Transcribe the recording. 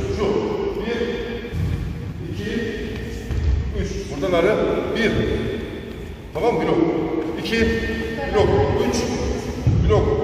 Şu. Bir. iki, Buradan ara. Bir. Tamam blok. İki. Blok. Üç. Blok.